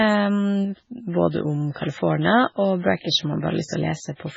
Både om California, og bøker som jeg bare har lyst å lese på